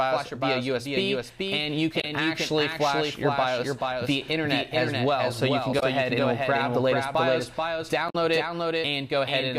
flash your BIOS via USB, and you can actually flash your BIOS via internet as well. So you can go ahead and it will grab the latest BIOS, download it, and go ahead and